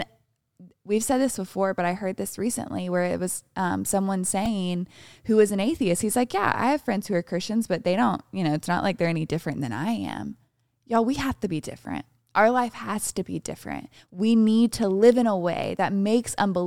we've said this before, but I heard this recently where it was um, someone saying who is an atheist. He's like, Yeah, I have friends who are Christians, but they don't, you know, it's not like they're any different than I am. Y'all, we have to be different. Our life has to be different. We need to live in a way that makes